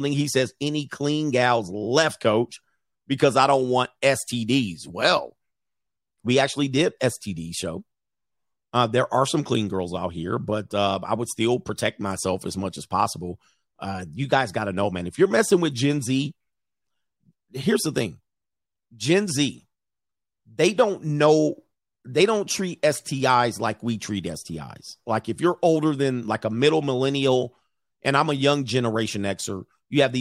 He says, any clean gals left, coach, because I don't want STDs. Well, we actually did STD show. Uh, there are some clean girls out here, but uh, I would still protect myself as much as possible. Uh, you guys got to know, man. If you're messing with Gen Z, here's the thing Gen Z, they don't know they don't treat STIs like we treat STIs. Like if you're older than like a middle millennial, and I'm a young generation Xer, you have the